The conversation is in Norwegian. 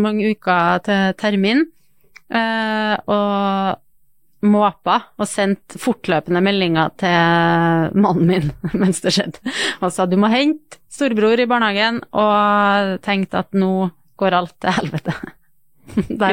mange uker til termin. Eh, og måpa og sendt fortløpende meldinger til mannen min mens det skjedde, og sa du må hente storebror i barnehagen, og tenkte at nå går alt til helvete. Der